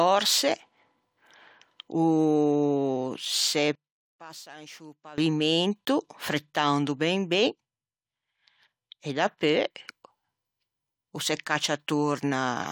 torçe, o se passa in sciô pavimento frettando ben ben e dapeu o se caccia torna